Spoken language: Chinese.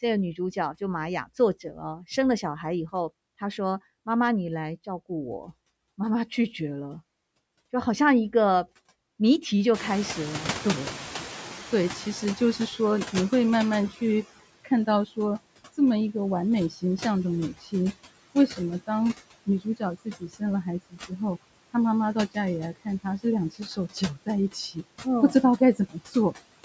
这个女主角就玛雅，作者哦，生了小孩以后，她说：“妈妈，你来照顾我。”妈妈拒绝了，就好像一个谜题就开始了。对，对，其实就是说，你会慢慢去看到说，这么一个完美形象的母亲，为什么当女主角自己生了孩子之后，她妈妈到家里来看她，是两只手绞在一起，不知道该怎么做，